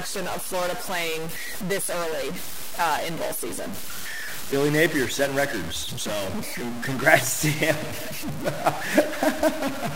of Florida playing this early uh, in bowl season. Billy Napier setting records, so con- congrats to him.